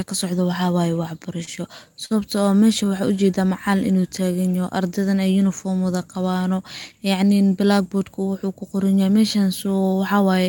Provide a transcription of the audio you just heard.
ka socdo waxa waye ,wax barasho sawabtoo ah waxaan u jedaa in uu tagan yaho ,ardada na ay uniform wada qabaan oo yacni blackboard uu ku qoran yahay . So meshaan waxa waye